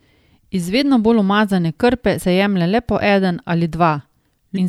Iz vedno bolj umazane krpe se jemlje le po eden ali dva, in